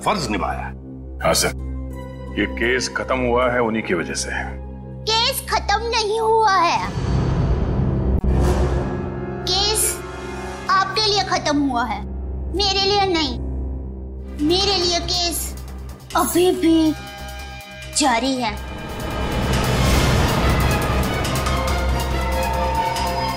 फर्ज निभाया हाँ सर ये केस खत्म हुआ है उन्हीं की वजह से है केस खत्म नहीं हुआ है केस आपके लिए खत्म हुआ है मेरे लिए नहीं मेरे लिए केस अभी भी जारी है